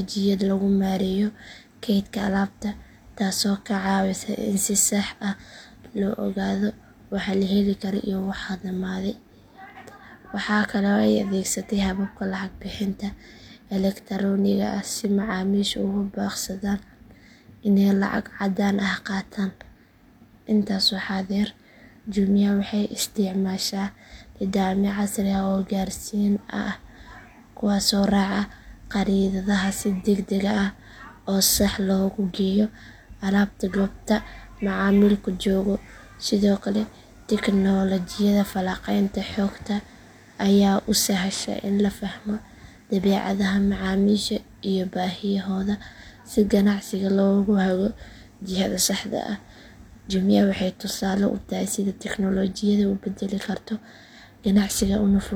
lagu maareeyo kaydka alaabta taasoo ka caawisa in si sax ah loo ogaado waxa la heli karo iyo waxa dhamaaday. Waxaa kale oo ay adeegsatay hababka lacag bixinta elektaroonigga ah si macaamiishu uga baaqsadaan inay lacag caddaan ah qaataan. Intaas waxaa dheer Jumia waxay isticmaashaa nidaamyo casri ah oo gaarsiin ah kuwaasoo raaca khariidadaha si degdeg ah oo sax ah loogu geeyo alaabta goobta macaamilku joogo. Sidoo kale tiknoolajiyada falanqaynta xogta ayaa u sahasha in la fahmo dabeecadaha macaamiisha iyo baahiyahooda si ganacsiga loogu hago jihada saxda ah. Jumia waxay tusaale u tahay sida tiknoolajiyadu u beddeli karto ganacsiga una